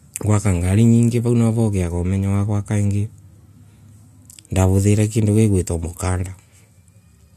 gwaka ngari nyinhi vau nwavu ugiaga umenyo wa gwaka ingi. Ndavuthire kindu gitagwa mukanda.